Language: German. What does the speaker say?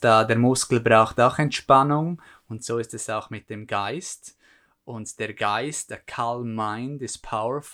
da der Muskel braucht auch Entspannung und so ist es auch mit dem Geist. Und der Geist, a calm mind is powerful.